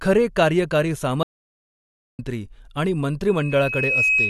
खरे कार्यकारी सामर्थ्य मुख्यमंत्री आणि मंत्रिमंडळाकडे असते.